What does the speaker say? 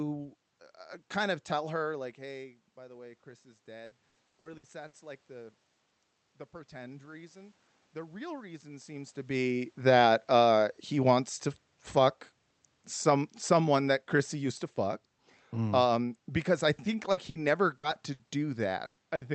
to uh, kind of tell her like, "Hey, by the way, Chris is dead," or at least that's like the the pretend reason. The real reason seems to be that uh, he wants to fuck some someone that Chrissy used to fuck. Mm. Um, because I think like he never got to do that. I think